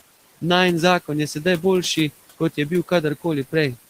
Najin zakon je sedaj boljši, kot je bil kadarkoli prej.